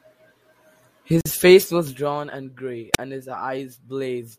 His face was drawn and grey and his eyes blazed.